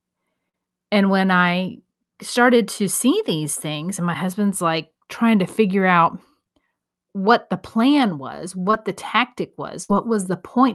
And when I started to see these things, and my husband's like trying to figure out what the plan was, what the tactic was, what was the point